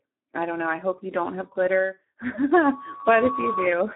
I don't know. I hope you don't have glitter, but if you do,